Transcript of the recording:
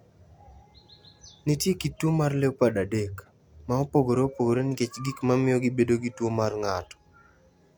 Nitie kit tuwo mar LEOPARD adek, ma opogore opogore nikech gik ma miyo gibedo gi tuwo mar ng’ato.